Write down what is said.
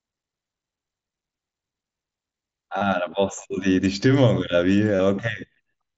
Ah, da brauchst du die, die Stimmung oder wie? Ja, okay.